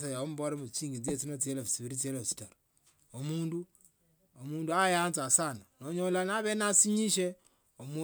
mala umuborere chino ni shilingi chielfu chibili chitanu omundu anyanza sana onyola neabele nasinyikhe omuonyo